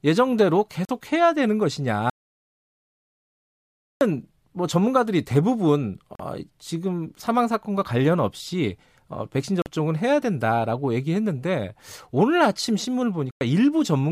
예정대로 계속 해야 되는 것이냐. 원래는 뭐 전문가들이 대부분 어 지금 사망 사건과 관련 없이 어 백신 접종은 해야 된다라고 얘기했는데 오늘 아침 신문을 보니까 일부